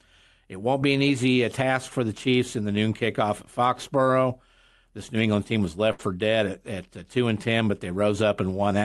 It won't be an easy uh, task for the Chiefs in the noon kickoff at Foxborough. This New England team was left for dead at, at uh, two and ten, but they rose up and won